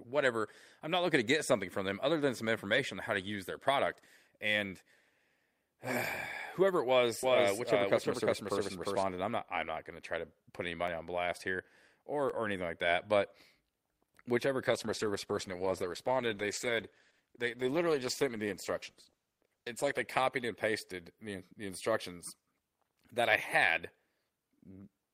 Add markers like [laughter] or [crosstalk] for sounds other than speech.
whatever. I'm not looking to get something from them other than some information on how to use their product. And uh, [sighs] whoever it was, uh, whichever customer service person responded, I'm not I'm not going to try to put anybody on blast here or or anything like that. But whichever customer service person it was that responded, they said they they literally just sent me the instructions. It's like they copied and pasted the, the instructions that I had